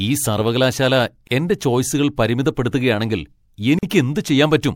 ഈ സർവ്വകലാശാല എന്റെ ചോയ്സുകൾ പരിമിതപ്പെടുത്തുകയാണെങ്കിൽ എനിക്ക് എന്തുചെയ്യാൻ പറ്റും?